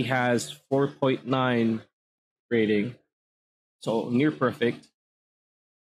has 4.9 rating, so near perfect.